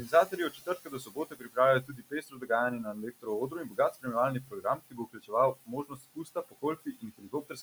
Organizatorji od četrtka do sobote pripravljajo tudi pestro dogajanje na elekro odru in bogat spremljevalni program, ki bo vključeval možnost spusta po Kolpi in helikopterske